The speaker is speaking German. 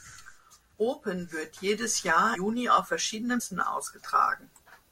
Open wird jedes Jahr Juni auf verschiedenen Plätzen ausgetragen.